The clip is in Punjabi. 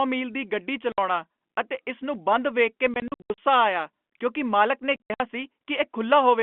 ਮੀਲ ਦੀ ਗੱਡੀ ਚੱਲਾਉਣਾ ਅਤੇ ਇਸ ਨੂੰ ਬੰਦ ਵੇਖ ਕੇ ਮੈਨੂੰ ਗੁੱਸਾ ਆਇਆ ਕਿਉਂਕਿ ਮਾਲਕ ਨੇ ਕਿਹਾ ਸੀ ਕੀ ਇਹ ਖੁੱਲ੍ਹਾ